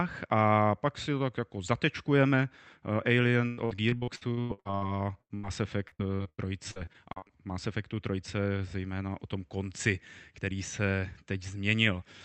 a pak si to tak jako zatečkujeme eh, Aliens od Gearboxu a Mass Effect trojce a Mass Effectu trojce zejména o tom konci, který se teď změnil.